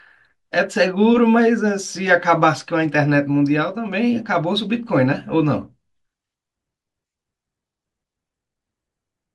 é seguro, mas eh, se acabasse com a internet mundial também, acabou-se o Bitcoin, né? Ou não?